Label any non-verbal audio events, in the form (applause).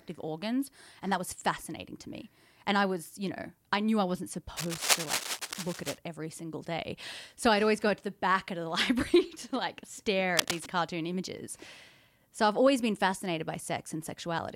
organs, and that was fascinating to me. And I was, you know, I knew I wasn't supposed to like look at it every single day. So I'd always go to the back of the (laughs) library to like stare at these cartoon images. So I've always been fascinated by sex and sexuality